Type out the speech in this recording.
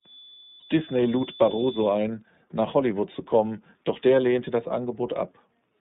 Disney lud Barroso ein, nach Hollywood zu kommen, doch der lehnte das Angebot ab.